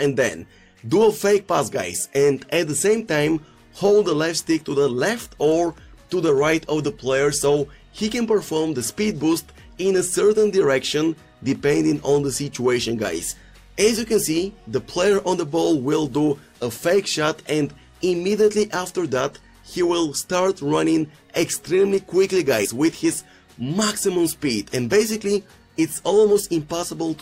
and then do a fake pass guys and at the same time hold the left stick to the left or to the right of the player so he can perform the speed boost in a certain direction depending on the situation guys. As you can see, the player on the ball will do a fake shot and immediately after that he will start running extremely quickly guys with his maximum speed and basically it's almost impossible to